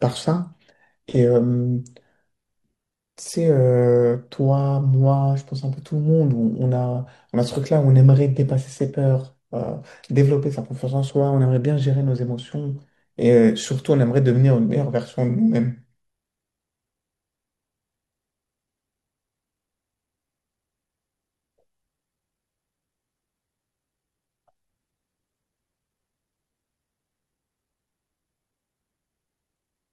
par ça. Et euh, tu sais, euh, toi, moi, je pense un peu tout le monde, on, on a, on a ce truc-là où on aimerait dépasser ses peurs, euh, développer sa confiance en soi, on aimerait bien gérer nos émotions et euh, surtout, on aimerait devenir une meilleure version de nous-mêmes.